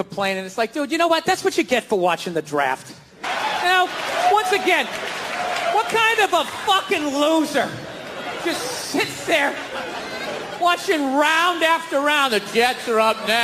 complaining. It's like, dude, you know what? That's what you get for watching the draft. Now, once again, what kind of a fucking loser just sits there watching round after round? The Jets are up